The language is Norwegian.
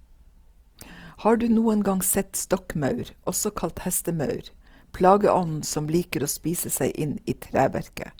Har du noen gang sett stokkmaur, også kalt hestemaur, plageånden som liker å spise seg inn i treverket?